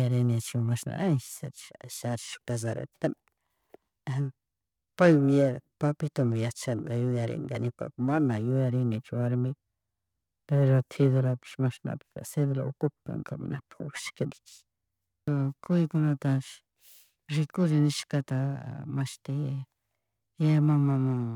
yuyarinichu, mashna añoshta charishpa kallararkani. Pay, yaya, papitomi yachanga yuyaringa ñuka mana yuyarinichu, wamiku, pero cedulapish mashnapi, cedulapish ukupi. Kuykunatash rikuri nishkata mashti yaya mamamun,